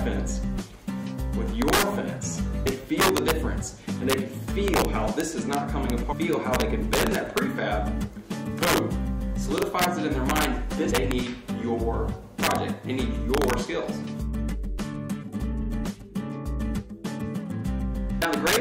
fence with your fence, they feel the difference, and they can feel how this is not coming apart, feel how they can bend that prefab, boom, solidifies it in their mind, this They need your project. They need your skills. And now the great